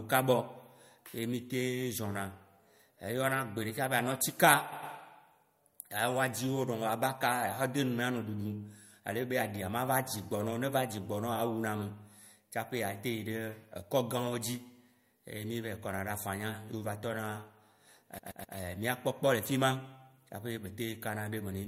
kaba o. Ye mìtem, wo yɔna gbe ɖe tsã be anɔtsika, woa dzi wo nɔ ye abaka atsɔ ade nu me anɔ ɖuɖum ale be aɖia mava dzi gbɔ na wò, ne va dzi gbɔ na mea, ewu na ame, tsaƒe atem yi ɖe kɔ̃gãwo dzi, mì va yi kɔna ɖe afanya ye wo va tɔna mìa kpɔkpɔ le fima tsaƒe be tem kana ɖe eme na